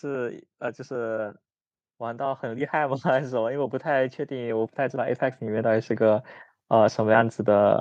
是呃，就是玩到很厉害吗？还是什么？因为我不太确定，我不太知道 Apex 里面到底是个呃什么样子的